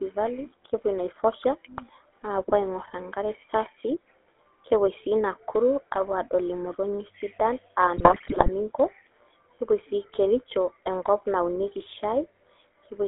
Valley, kepuoi Naivasha aapuo aing'orr enkare safi kepuoi sii Nakuru aapuo aing'orr aapuo aadol imotonyik sidan aa noo Flamingo, nepuoi sii Kericho enkop naunieki shaai nepuo